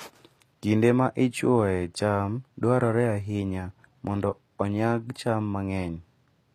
Kinde ma ichwoyoe cham dwarore ahinya mondo onyag cham mang'eny.